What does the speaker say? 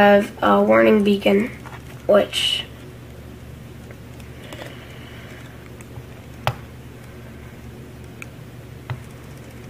have a warning beacon, which